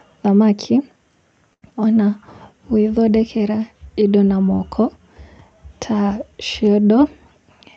thamaki, ona gũĩthondekera indo na moko, ta ciondo,